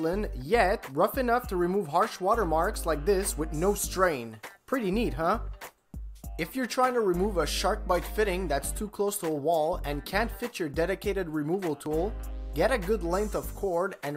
yet rough enough to remove harsh watermarks like this with no strain. Pretty neat, huh? If you're trying to remove a SharkBite fitting that's too close to a wall and can't fit your dedicated removal tool, get a good length of cord and